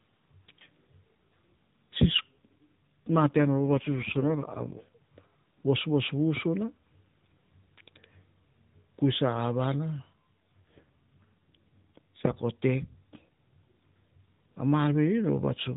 ma te ar nor vavatuts voso nor, vosvos vusuna, kius a avana tsiako tek, a ma ar veri, nor vavatuts